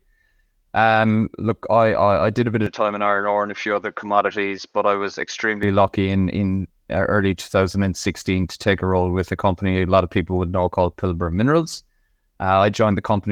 Um, look, I, I, I, did a bit of time in iron ore and a few other commodities, but I was extremely lucky in, in uh, early 2016 to take a role with a company a lot of people would know called Pilbara Minerals. Uh, I joined the company